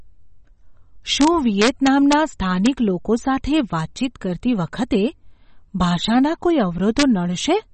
શું વિયેતનામના સ્થાનિક લોકો સાથે વાતચીત કરતી વખતે ભાષાના કોઈ અવરોધો નડશે?